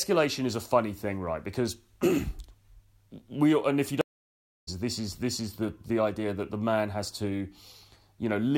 escalation is a funny thing, right? Because we and if you means, this is this is the the idea that the man has to you know